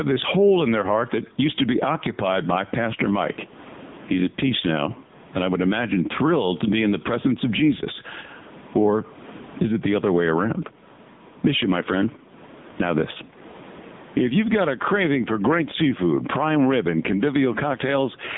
have this hole in their heart that used to be occupied by Pastor Mike. He's at peace now, and I would imagine thrilled to be in the presence of Jesus. Or is it the other way around? Miss you, my friend. Now, this. If you've got a craving for great seafood, prime rib, and convivial cocktails,